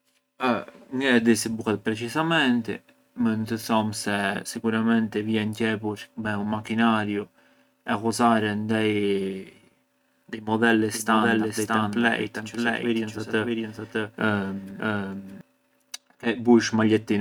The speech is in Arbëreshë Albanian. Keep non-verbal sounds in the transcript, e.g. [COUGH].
Ngë e di si bunet precisamenti, mënd të thom se sicuramenti vjen qepur me un macchinariu e ghuzaren dei modelli standard, dei template, çë servirjën sa të [HESITATION] [UNINTELLIGIBLE] bush maljetinët